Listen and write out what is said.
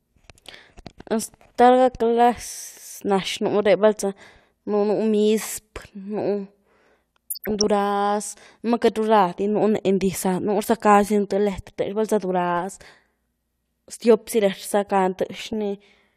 Stal ga clazy nax nuu re val za, nú mizpr, nú duraz, numá kat ru radini nuny en dixzá, nuny rzacazy nu’ th letr tëxny, val za duraz, stiop zy letr rzacanu tëxny,